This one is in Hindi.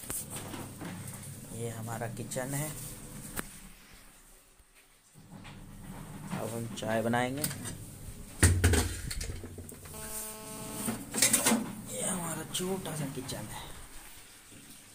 ये हमारा किचन है अब हम चाय बनाएंगे ये हमारा छोटा सा किचन है